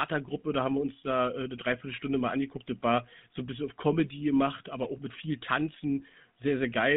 Theatergruppe, da haben wir uns da äh, eine Dreiviertelstunde mal angeguckt. Das war so ein bisschen auf Comedy gemacht, aber auch mit viel Tanzen. Sehr, sehr geil,